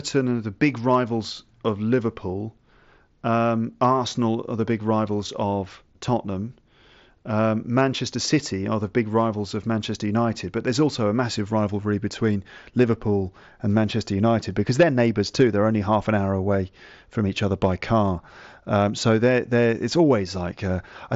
Everton are the big rivals of Liverpool. Um, Arsenal are the big rivals of Tottenham. Um, Manchester City are the big rivals of Manchester United, but there's also a massive rivalry between Liverpool and Manchester United because they're neighbours too. They're only half an hour away from each other by car. Um, so they're, they're, it's always like uh, I